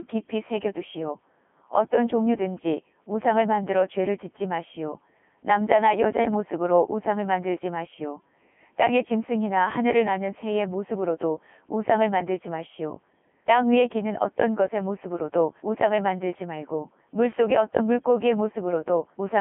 깊이 새겨두시오. 어떤 종류든지 우상을 만들어 죄를 짓지 마시오. 남자나 여자의 모습으로 우상을 만들지 마시오. 땅의 짐승이나 하늘을 나는 새의 모습으로도 우상을 만들지 마시오. 땅 위에 기는 어떤 것의 모습으로도 우상을 만들지 말고 물 속의 어떤 물고기의 모습으로도 우상을